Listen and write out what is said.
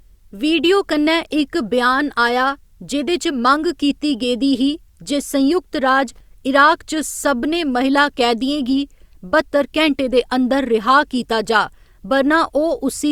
video कन्नै इक ब्यान आया जेह्‌‌‌दे च मंग कीती गेदी ही जे संयुक्त राज इराक च सभनें महिला कैदियें गी बत्तर घैंटें दे अंदर रिहाऽ कीता जाऽ बरना ओह्‌‌ उस्सी